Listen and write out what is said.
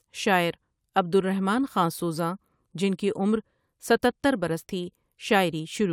شاعر عبدالرحمٰن خاں سوزاںؔ جن کی عمر ستتر برس تھی شاعری شرو